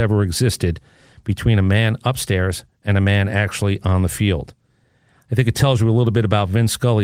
ever existed between a man upstairs and a man actually on the field. I think it tells you a little bit about Vin Scully